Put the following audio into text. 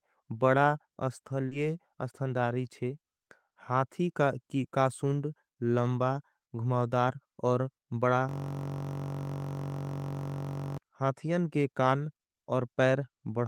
बड़ा अस्थलिय अस्थनदारी छे। हाथी का सुन्द लंबा घुमावदार और बड़ा हाथियन। के कान और पैर